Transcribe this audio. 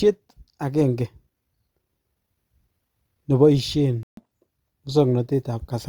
agenge neboishien musoknotetab kasari